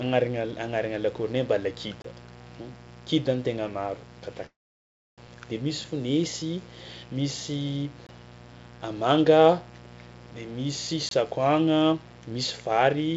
agnarana agnarana lakoronay ambalakida kida no tegna maro katakata de misy fo nisy misy a manga de misy sakoagna, misy vary